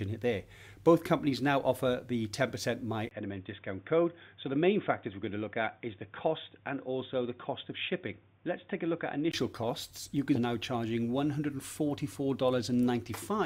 in it there. Both companies now offer the 10% My NMN discount code, so the main factors we're going to look at is the cost and also the cost of shipping. Let's take a look at initial costs. You can now charging $144.95